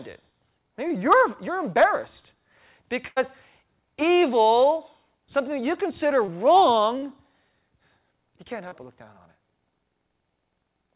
Maybe you're, you're embarrassed because evil, something you consider wrong, you can't help but look down on it.